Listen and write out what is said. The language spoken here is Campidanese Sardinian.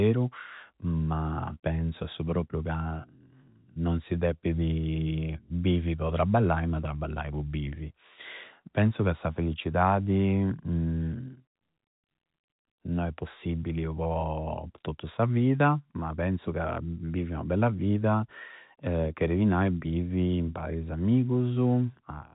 beru. Ma penzu a su prorpiu ca non si deppidi bivi po trabballai, ma trabballai po bivi. Penzu ca sa felliccidadi no è possibbili po tottu sa vida, ma penzu ca bivi ua bella vida cheridi nai bivi impari a is amigusu, a